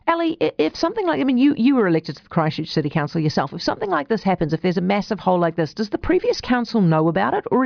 Ali, if something like, I mean, you, you were elected to the Christchurch City Council yourself. If something like this happens, if there's a massive hole like this, does the previous council know about it or